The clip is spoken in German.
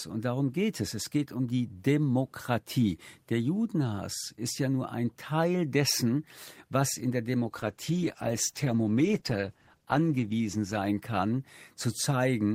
Und darum geht es. Es geht um die Demokratie. Der Judenhass ist ja nur ein Teil dessen, was in der Demokratie als Thermometer angewiesen sein kann, zu zeigen,